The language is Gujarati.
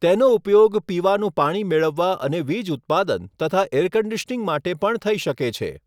તેનો ઉપયોગ પીવાનુું પાણી મેળવવા અને વીજ ઉત્પાદન તથા એર કન્ડિશનિંગ માટે પણ થઈ શકે છે.